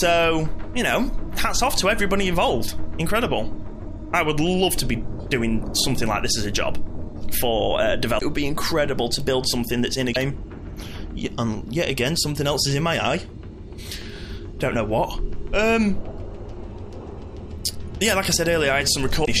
So, you know, hats off to everybody involved. Incredible. I would love to be doing something like this as a job for uh, development. It would be incredible to build something that's in a game. And yet again, something else is in my eye. Don't know what. Um, yeah, like I said earlier, I had some recording